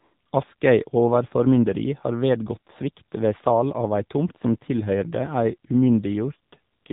Askøy overformynderi har vedgått svikt ved sal av ei tomt som tilhøyrde ei umyndiggjord